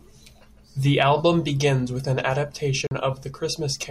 The album begins with an adaptation of the Christmas